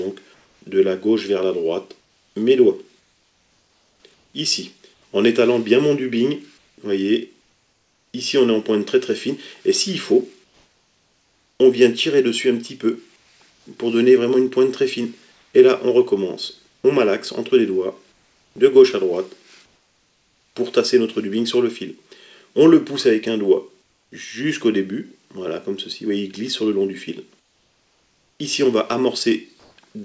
donc de la gauche vers la droite, mes doigts. Ici, en étalant bien mon dubbing, vous voyez, ici on est en pointe très très fine, et s'il faut, on vient tirer dessus un petit peu pour donner vraiment une pointe très fine. Et là, on recommence. On malaxe entre les doigts de gauche à droite, pour tasser notre dubbing sur le fil. On le pousse avec un doigt jusqu'au début, voilà, comme ceci, vous voyez, il glisse sur le long du fil. Ici, on va amorcer